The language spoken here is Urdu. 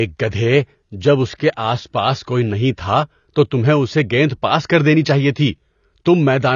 گدھے۔ جب اس کے آس پاس کوئی نہیں تھا تو تمہیں اسے گیند پاس کر دینی چاہیے تھی۔ تم میدان